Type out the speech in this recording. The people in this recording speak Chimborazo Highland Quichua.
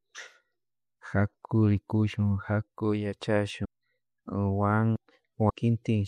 jaku rikushun jaku yachashun wan wakinti